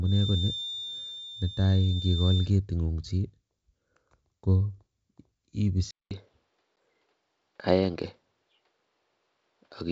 Amune ko ni, netai ngikol keting'ung chi ko ibisi agenge